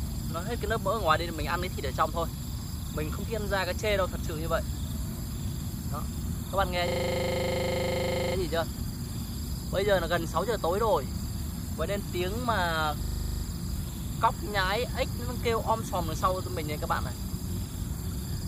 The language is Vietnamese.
nó hết cái lớp mỡ ở ngoài đi mình ăn lấy thịt ở trong thôi mình không thiên ra cái chê đâu thật sự như vậy đó các bạn nghe gì chưa bây giờ là gần 6 giờ tối rồi vậy nên tiếng mà cóc nhái ếch nó kêu om sòm đằng sau mình này các bạn này